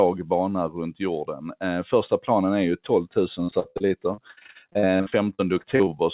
bana runt jorden. Eh, första planen är ju 12 000 satelliter. Eh, Den 15 oktober